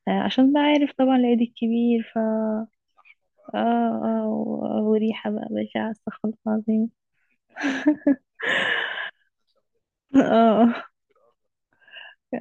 آه، عشان بقى عارف طبعا العيد الكبير ف اه اه و- وريحة بقى بشعة استغفر الله العظيم اه